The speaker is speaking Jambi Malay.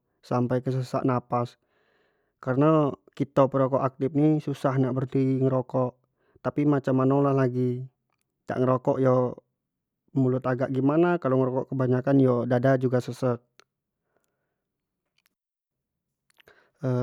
sampai ke sesak napas, kareno kito perokok aktif ni suah nak berenti merokok, tapi macam mano lah lagi, dak ngerokok yo mulut agak gimana, kalua ngerokok kebanyak an yo dada jugo sesek